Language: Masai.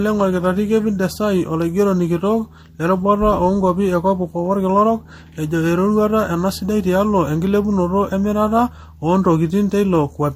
oleng Olkitari Kevit Desai, Olaigeroni Kitok, lerubata oonkuapi ekopikop olkila orok, ejoo eroruata ena sidai tialo enkilepunoto emirata oontukitin teilo nkuapi.